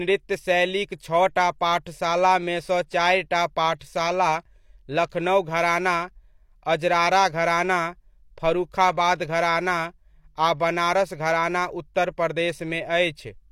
नृत्य शैलीक छओटा पाठशालामेसँ चारिटा पाठशाला लखनउ घराना, अजराड़ा घराना, फर्रुखाबाद घराना आ बनारस घराना उत्तर प्रदेशमे अछि।